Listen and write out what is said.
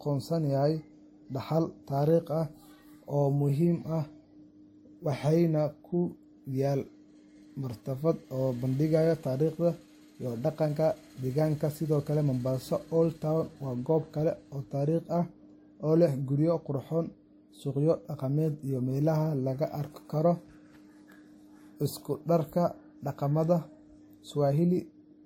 aqoonsaday dhaxal taariikhi ah oo muhiim ah waxaana ku yaal matxaf soo bandhigaya taariikhda iyo dhaqanka deegaanka. Sidoo kale, Mombasa Old Town waa goob kale oo taariikhi ah oo leh guryo qurxoon, suuqyo dhaqameed, iyo meelaha laga arki karo isku-darka dhaqamada Swahili,